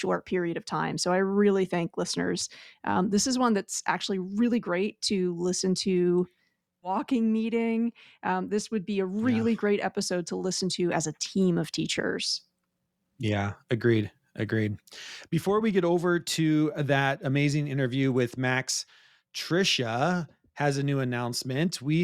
short period of time. So, I really thank listeners, um, this is one that's actually really great to listen to walking meeting. Um, this would be a really yeah. great episode to listen to as a team of teachers. Yeah, agreed. Agreed. Before we get over to that amazing interview with Max, Tricia has a new announcement. We